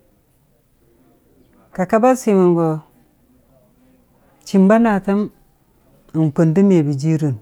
Ka kaba swimən go, chiim ba naatəm n'kun də me bə jiirən,